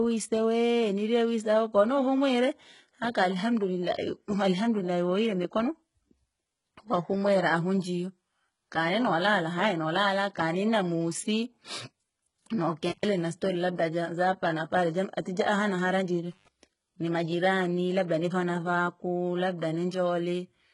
wise wee niriye wise ahu. Okonohumwire aka alhamdullah, alhamdulillah woyire mikono? Wahumwire ahu njiyo, kani nolala hayi nolala kani namusi nokendelea nastori labda ja za hapa na pale jama ati ja aha na hara njiri, namajirani labda ni vana vaku, labda ninjoli,